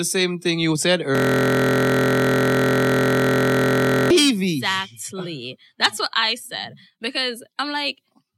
same thing you said TV. Exactly. That's what I said because I'm like,